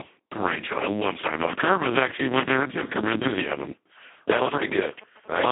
great show. I love Seinfeld. Curb was actually my favorite too. Curb Your Enthusiasm. That's awesome. pretty good. I,